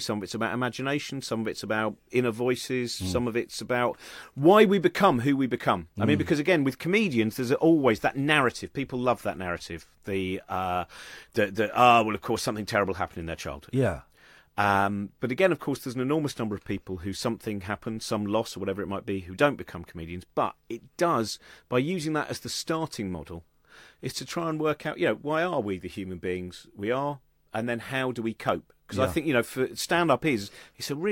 some of it's about imagination, some of it's about inner voices, mm. some of it's about why we become who we become. Mm. I mean, hmm. because again, with comedians, there's always that narrative. People love that narrative. The uh, the, ah, well, of course, something terrible happened in their childhood. Yeah. Um, but again, of course, there's an enormous number of people who something happened, some loss or whatever it might be, who don't become comedians. But it does by using that as the starting model is to try and work out, you know, why are we the human beings we are? and then how do we cope? Because yeah. I think you know, for stand up is it's a really